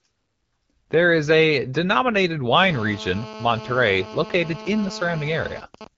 There is a denominated wine region-Monterrey-located in the surrounding area.